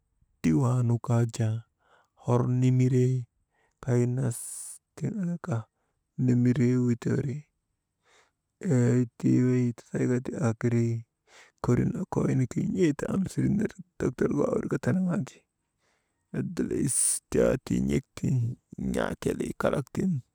tiwaa nu kaa jaa hor nimiree kay nas, kee nimiree witeeri, ee tii wey tatayka ti aa kirii, korin okoyni ke n̰eeta am dok torgu, oworgeteenaa andi, abdalaz jaa tii n̰ek tiŋ n̰aa kelee kalak tiŋ,